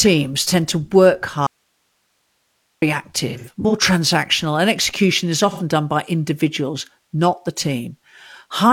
teams tend to work hard, reactive, more transactional, and execution is often done by individuals, not the team. High